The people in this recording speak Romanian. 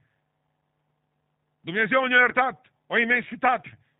Dumnezeu ne-a iertat o imensitate.